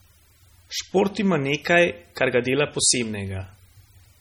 Šport ima nekaj, kar ga dela posebnega.